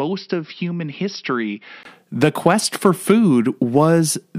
most of human history, the quest for food was